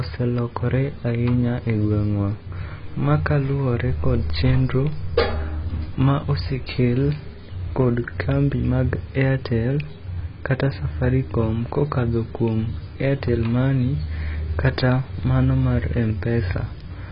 oselokore ahinya e gweng'wa. Ma kaluwore kod chenro ma osekel kod kambi mag airtel kata safaricom kokadho kuom airtel money kata mano mar mpesa.